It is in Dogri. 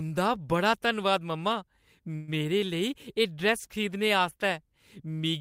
तुंʼदा बड़ा धन्नवाद, मम्मा! मेरे लेई एह् ड्रैस्स खरीदने आस्तै,